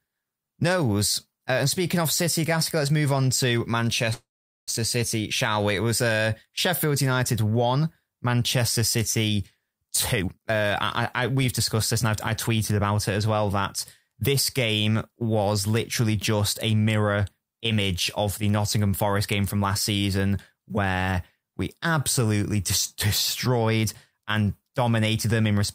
knows? Uh, and speaking of City, Gasker, let's move on to Manchester City, shall we? It was uh, Sheffield United 1, Manchester City 2. Uh, I, I, we've discussed this and I've, i tweeted about it as well that this game was literally just a mirror image of the Nottingham Forest game from last season where we absolutely dis- destroyed and dominated them in